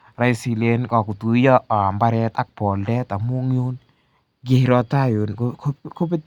raisivilen kakotuyo imbaret ak bolik amuun kirooh taiyun kobetyin